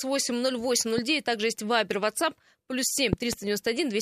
08 09, также есть Viber, WhatsApp плюс 7 391